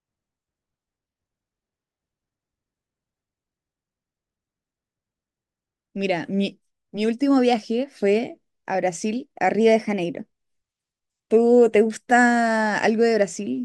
Mira, mi, mi último viaje fue a Brasil, a Río de Janeiro. ¿Tú te gusta algo de Brasil?